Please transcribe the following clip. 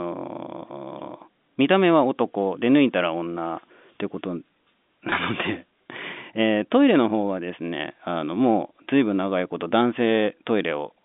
のー、見た目は男で抜いたら女ってことなので えー、トイレの方はですねあのもう随分長いこと男性トイレを